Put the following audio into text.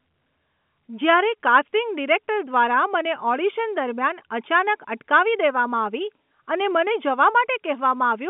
જ્યારે casting director દ્વારા મને ઓડિશન દરમિયાન અચાનક અટકાવી દેવામાં આવી અને મને જવા માટે કહેવામાં